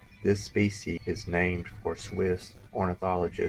This species is named for the Swiss ornithologist